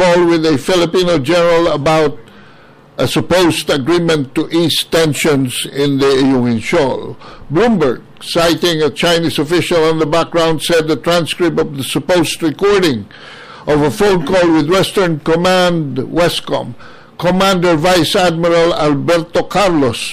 call with a Filipino general about a supposed agreement to ease tensions in the Ayungin Shoal. Bloomberg, citing a Chinese official on the background, said the transcript of the supposed recording of a phone call with Western Command, Westcom, Commander Vice Admiral Alberto Carlos